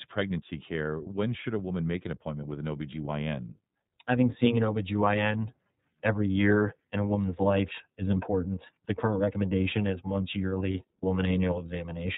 pregnancy care, when should a woman make an appointment with an OBGYN? I think seeing an OBGYN every year in a woman's life is important. The current recommendation is once yearly woman annual examinations